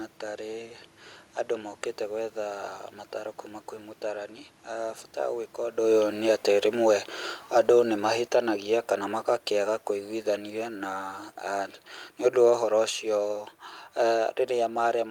tarĩ andũ mokite gwetha mataro kuuma kwĩ mũtarani, bata wa gwĩka ũndũ ũyũ nĩ atĩ rĩmwe andũ nĩmahĩtanagĩa kana magakĩaga kwĩigwithania na[uhh]nĩũndũ wa ũhoro ũcio ehh rĩrĩa waremwo